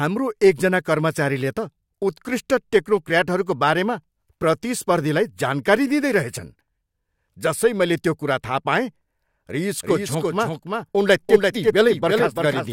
हाम्रो एकजना कर्मचारीले त उत्कृष्ट टेक्नोक्र्याटहरूको बारेमा प्रतिस्पर्धीलाई जानकारी दिँदै रहेछन्। जसै मैले त्यो कुरा थाहा पाएँ, रिसको झोँकमा उनलाई त्यतिबेलै बर्खास्त गरिदिएँ।